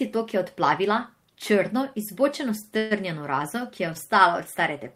tok je odplavila, črno, izbočeno strnjeno razo, ki je ostala od stare